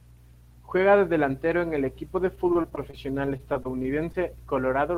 Juega de delantero en el equipo de fútbol profesional estadounidense Colorado